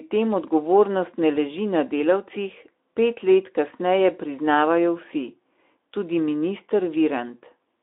tem odgovornost ne leži na delavcih, pet let kasneje priznavajo vsi, tudi minister Virant.